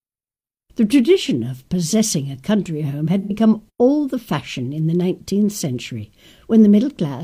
The tradition of possessing a country home had become all the fashion in the 19th century, when the middle class